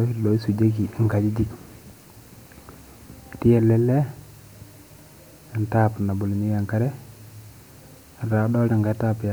oshi loisujieki inkajijik. Etii ele lee ee tap nabolunyieku enkare. Adolita enkae tap ee